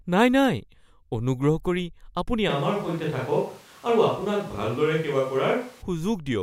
নাই নাই...অনুগ্ৰহ কৰি আপুনি আমাৰ সৈতে থাকক আৰু আপোনাক ভালদৰে সেৱা কৰাৰ সুযোগ দিয়ক (হোটেল আৰু অতিথিৰ